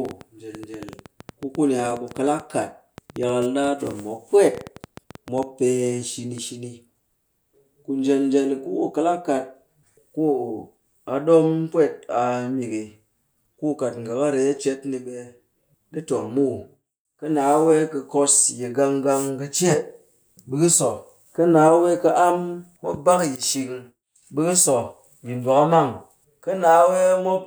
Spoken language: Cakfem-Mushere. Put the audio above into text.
njel njel, ku ku ni a ku kɨlak kat, yakal ɗaa ɗom mop pwet, mop pee shini shini. Ku njel njel ku ku kɨlak kat, ku a ɗom pwet a miki ku kat nga ka ryee cet ni ɓe ɗi tong muw. Ka naa we ɓe ka kos yi gang gang ka cet, ɓe ka so. Ka naa we ɓe ka am, mop bak yi shing, ɓe ka so yi. Ka naa we mop